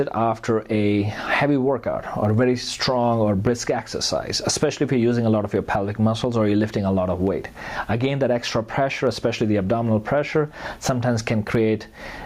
it after a heavy workout or very strong or brisk exercise, especially if you're using a lot of your pelvic muscles or you're lifting a lot of weight. Again, that extra pressure, especially the abdominal pressure, sometimes can create